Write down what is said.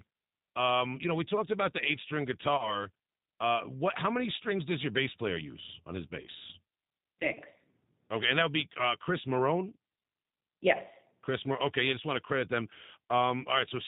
um, you know, we talked about the eight string guitar. Uh, what? How many strings does your bass player use on his bass? Six. Okay, and that would be uh, Chris Marone. Yes. Chris Marone. Okay, I just want to credit them. Um, all right, so